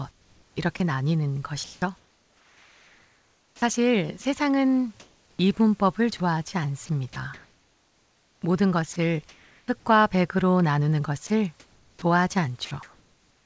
것, 이렇게 나뉘는 것이죠. 사실 세상은 이분법을 좋아하지 않습니다. 모든 것을 흙과 백으로 나누는 것을 좋아하지 않죠.